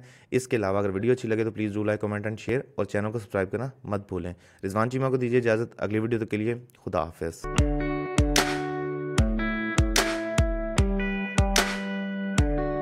इसके अलावा अगर वीडियो अच्छी लगे तो please do like comment and share और चैनल को सब्सक्राइब करना मत भूलें रिजवान चीमा को दीजिए इजाज़त अगली वीडियो तक के लिए खुदा हाफिज़